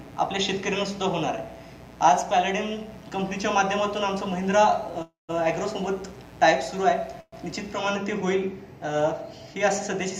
आपल्या शेतकऱ्यांना सुद्धा होणार आहे आज पॅलाडेन कंपनीच्या माध्यमातून आमचं महिंद्रा ॲग्रोसोबत टाईप सुरू आहे निश्चितप्रमाणे ते होईल ही असं सध्याची